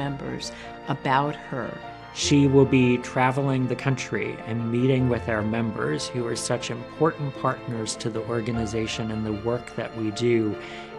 members about her. She will be traveling the country and meeting with our members who are such important partners to the organization and the work that we do,